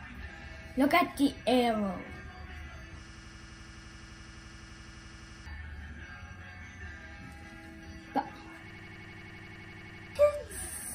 Look at the arrow. But kids,